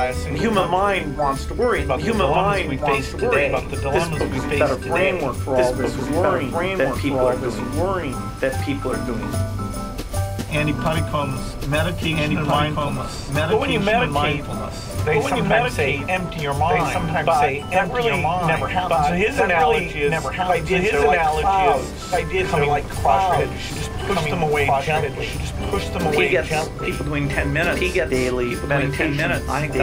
a single country. The human mind wants to worry about the dilemmas we face today. This book is a better framework for all this worrying that people are doing. Andy Puddicombe's Meditation and Mindfulness. Well, when you meditate, they sometimes say empty your mind, but that really never happens. So his analogy is ideas, they're like clouds coming across your head. You should just push them away gently. He gets people doing 10 minutes